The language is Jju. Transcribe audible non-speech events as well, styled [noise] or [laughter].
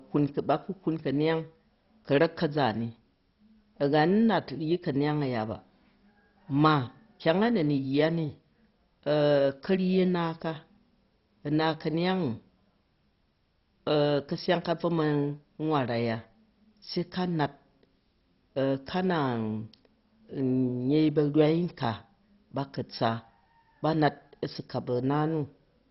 [hesitation] ba ku hwuun ka̱neyang ka̱rak ka̱za̱ ni, aga nu nat ryi ka̱neyang aya ba ma kyang a na nu yya ni, karyyi a̱na ka, a̱na ka̱neyang u, [hesitation] ka̱seyang ka a̱ bvo man n wna rai a se ka nat, ka na nyei ba̱rywai nka ba ka̱ tsa, ba nat a̱su kap a̱na nu